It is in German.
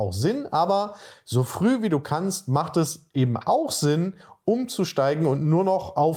auch Sinn, aber so früh wie du kannst macht es eben auch Sinn, umzusteigen und nur noch auf